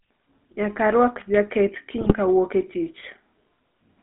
Nyaka arwak jaket kiny ka awuok e tich